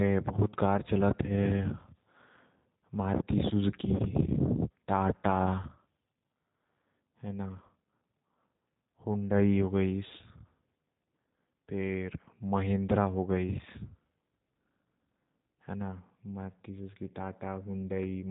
Maruti Suzuki हो गइस टाटा हो गइस हुंडई हो गइस महेन्द्र हो गइस आऊ